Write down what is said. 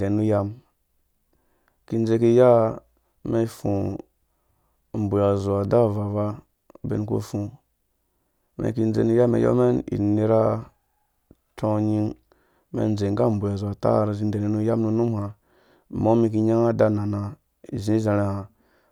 da nu yam ki dzeki ya mɛnfu mɛn ki dze mɛn nyamɛn inerha tɔi men ze ngu